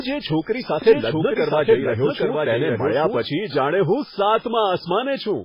જે છોકરી સાથે લગ્ન કરવા જઈ રહ્યો છું, તેને મળ્યા પછી જાણે હું સાતમા આસમાને છું.